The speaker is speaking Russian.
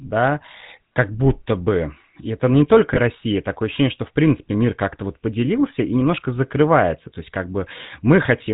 да, как будто бы. И это не только Россия, такое ощущение, что в принципе мир как-то вот поделился и немножко закрывается. То есть как бы мы хотим